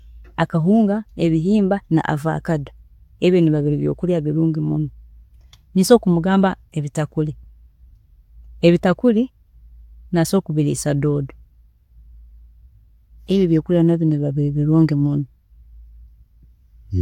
akahunga, ebihimba hamu na ovacado, ebi nibiba byokurya bilungi muno, nsobola kumugamba kurya ebitakuri, ebitakuri nasobola kubiriisa doodo, ebi ebyokurya nabyo nibiba biri birungi